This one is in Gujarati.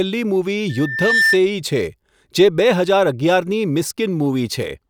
છેલ્લી મૂવી 'યુદ્ધમ સેઈ' છે, જે બે હજાર અગિયારની મિસ્કીન મૂવી છે.